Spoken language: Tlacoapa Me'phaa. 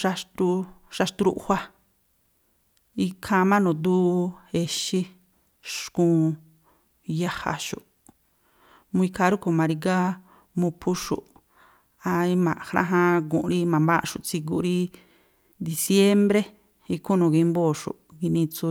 xaxtu, xaxtu ruꞌjua, ikhaa má nu̱dú exí, xkuun, yajaxu̱ꞌ, mu ikhaa rúꞌkhui̱ ma̱ri̱gá mu̱phúxu̱ꞌ ma̱jráꞌjáán gu̱nꞌ rí ma̱mbáa̱nꞌxu̱ꞌ tsiguꞌ rí diciémbré, ikhú nu̱gímbóo̱xu̱ꞌ ginitsu